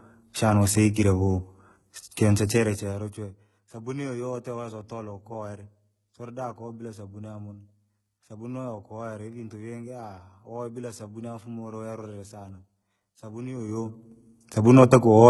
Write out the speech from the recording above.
shana usikile vuu, si- kintu chele chaulu chwe. Sabuni yoyote yoweza utolo ukoali, solda koo bila sabuni hamuna, sabuni nokoeara vintu vingi uoe bila sabuni afu mwuoloeloe sana. Sabuni hiyohiyo, sabuni notakiwa;